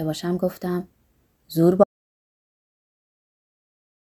باشم گفتم زوربا